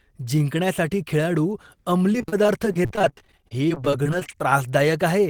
जिंकण्यासाठी खेळाडू अंमली पदार्थ घेतात हे बघणंच त्रासदायक आहे.